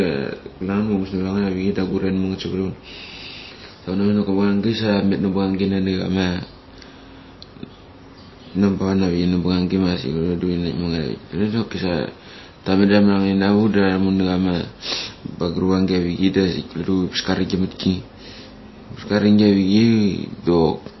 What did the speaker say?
da kule nget ma hunas navarang nget nget avichei da aguran mangat savarat hut. Sa kule hut avik neka bangangi sa tamet nabangani nani namba wan ma asik huret diva huri naika manget avik. Kule doki sa tamet da tamaranget inavok da tarumuachama ba kuru vangi avchei dok nabangangi avik dak huripes